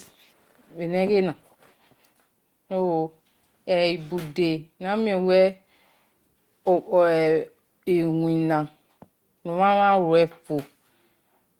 negena, ibude aniwe iwina, nomhan gha lue fo